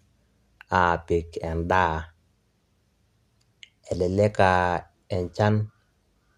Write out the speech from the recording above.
apik endaa elelek a enchan